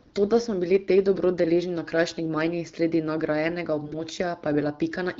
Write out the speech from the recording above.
To, da smo bili teh dobrot deležni na kraški gmajni sredi nagrajenega območja, pa je bila pika na